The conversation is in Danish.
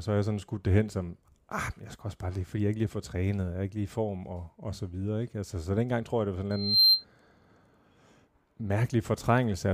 så har jeg sådan skudt det hen som, ah, jeg skal også bare lige, fordi jeg ikke lige får trænet, jeg er ikke lige i form og, og så videre. Ikke? Altså, så dengang tror jeg, det var sådan en mærkelig fortrængelse,